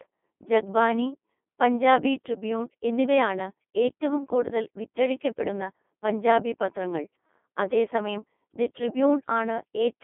Jagbani, Punjabi Tribune എന്നിവയാണ് ഏറ്റവും കൂടുതൽ വിറ്റഴിക്കപ്പെടുന്ന പഞ്ചാബി പത്രങ്ങൾ, അതേസമയം ദി ട്രിബ്യൂൺ ആണ്